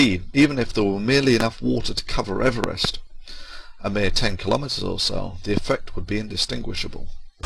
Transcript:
Indeed, even if there were merely enough water to cover Everest, a mere 10 kilometers or so, the effect would be indistinguishable.